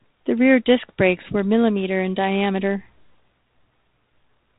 The rear disc brakes were mm in diameter.